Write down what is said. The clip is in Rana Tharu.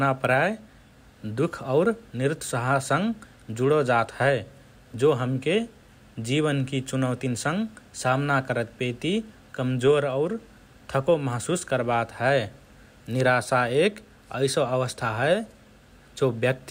प्रायः दुःख और निरुत्साहसँग जुडो जात हए, जो हमके जीवनकि चुनौतीन्सँग सामना करतपेति कमजोर और थको महसुस करबात हए । निराशा एक ऐसो अवस्था हए जो व्यक्ति